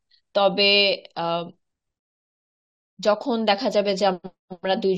তবে আহ যখন দেখা যাবে যে আমরা দুইজন